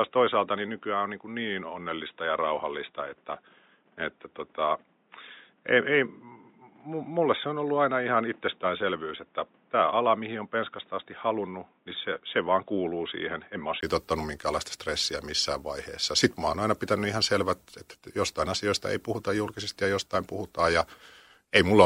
toisaalta niin nykyään on niin, kuin niin onnellista ja rauhallista, että, että tota, ei, ei, mulle se on ollut aina ihan itsestäänselvyys, että tämä ala, mihin on penskasta asti halunnut, niin se, se vaan kuuluu siihen. En mä ole siitä ottanut minkäänlaista stressiä missään vaiheessa. Sitten mä oon aina pitänyt ihan selvät, että jostain asioista ei puhuta julkisesti ja jostain puhutaan ja ei mulla